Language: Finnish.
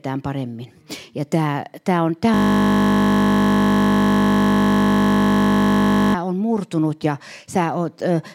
paremmin. Ja tämä, tämä on, tämä on murtunut ja sä oot ö,